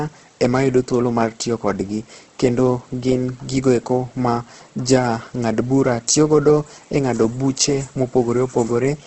emayudo thuolo mar tiyo kodgi. Kendo gin gigoeko ma jang'ad bura tiyogodo e ng'ado buche mopogore opogore